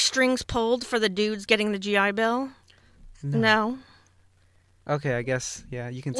strings pulled for the dudes getting the GI Bill? No. no. Okay, I guess yeah. You can take,